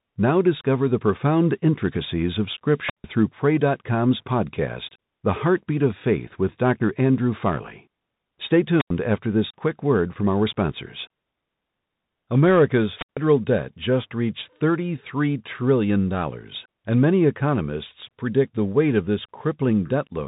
Now discover the profound intricacies of Scripture through Pray.com's podcast, The Heartbeat of Faith with Dr. Andrew Farley. Stay tuned after this quick word from our sponsors. America's federal debt just reached $33 trillion, and many economists predict the weight of this crippling debt load